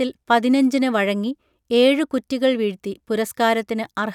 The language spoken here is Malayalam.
പതിനഞ്ചിന് വഴങ്ങി ഏഴു കുറ്റികൾ വീഴ്ത്തി പുരസ്കാരത്തിന്